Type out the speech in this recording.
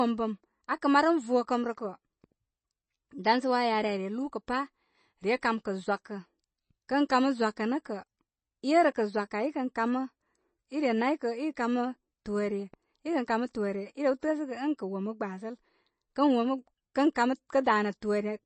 wombəm akə marəm vokəm rə kə' dan sə waa yari ai re lūūkə pa' re kamkə zwakə kə kamə zwakə nə' kə', erə kə gwakə ai i kə kamə, i re naykə i kamə toore i kən kamə toore, i rew təəsəgatuarn ən kə womə gbaasəl kən womə kən kamə kə danə toore,